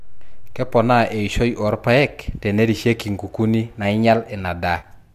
Kepona eishoi oorpaek tenerishieki nkukuni naainyial ina daa.